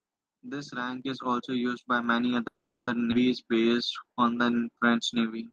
This rank is also used by many other navies based on the French Navy.